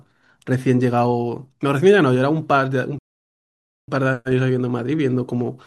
recién llegado. No, recién llegado no, yo era un par de, un par de años viviendo en Madrid, viendo como